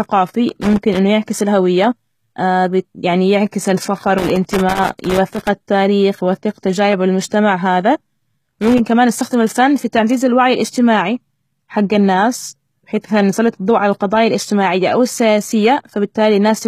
الثقافي ممكن إنه يعكس الهوية، يعني يعكس الفخر والإنتماء يوثقها التاريخ، يوثق تجارب المجتمع هذا، ممكن كمان نستخدم الفن في تعزيز الوعي الإجتماعي حج الناس، بحيث نسلط الضوء على القضايا الاجتماعية أو السياسية، فبالتالي الناس